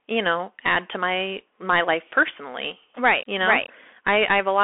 you know, add to my my life personally. Right. You know. Right. I I have a lot